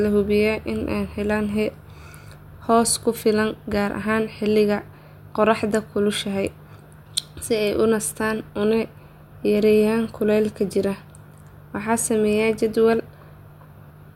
hubiyaa in ay helaan hoos ku filan gaar ahaan xilliga qorraxda kulushahayso si ay u nastaan una yareeyaan kulaylka jirka. Waxaan sameeyaa jadwal